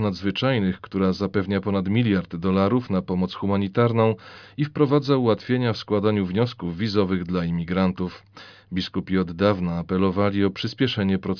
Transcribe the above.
nadzwyczajnych, która zapewnia ponad miliard dolarów na pomoc humanitarną i wprowadza ułatwienia w składaniu wniosków wizowych dla imigrantów. Biskupi od dawna apelowali o przyspieszenie